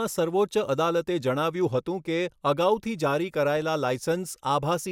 સર્વોચ્ચ અદાલતે જણાવ્યું હતું કે અગાઉથી જારી કરાયેલા લાઇસન્સ 'આભાસી'